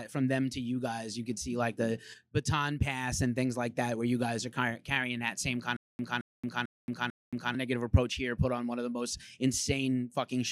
from them to you guys. You could see like the baton pass and things like that, where you guys are car- carrying that same kind a negative approach here put on one of the most insane fucking